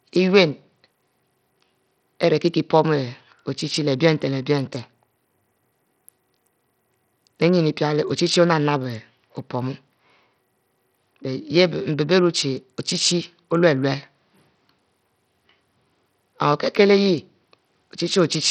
leh bie nten, nyin piele ochie nap opom mbe ari nee chic ochi olulur ari olaile yah ochic-ochie